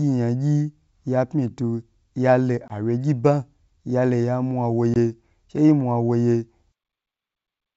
gyi ya gyi ya pyitu yalo awye gyi ba yalo yamwa woye sheyi mwa woye ya bwaye